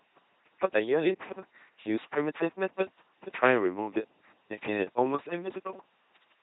but a year later he used primitive methods to try and remove it making it almost invisible